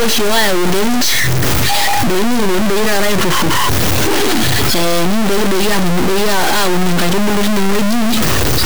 oshi iyiook ayau enterit nikiponu doi taata aiturrur ee nikintoki doi aponu aunie inkaitubulu tinewueji